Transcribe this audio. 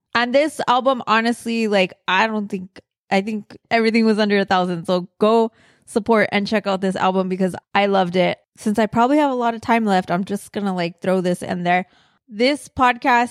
And this album, honestly, like I don't think I think everything was under a thousand. So go support and check out this album because I loved it. Since I probably have a lot of time left, I'm just gonna like throw this in there. This podcast